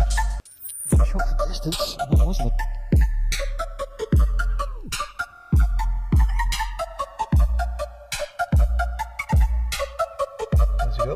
Shot from distance. That wasn't a fill.